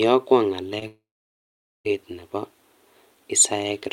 Iyokwon ngalek soget nebo hisaek